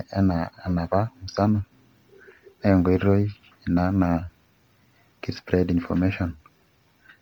enaa enapa musana naa enkoitoi ina naa spread information